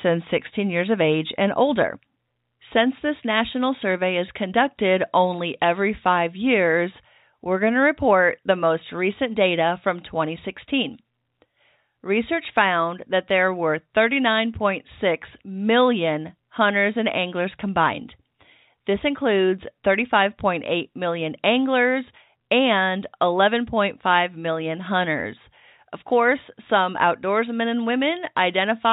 16 years of age and older. Since this national survey is conducted only every five years, we're going to report the most recent data from 2016 research found that there were 39.6 million hunters and anglers combined. This includes 35.8 million anglers and 11.5 million hunters. Of course, some outdoorsmen and women identified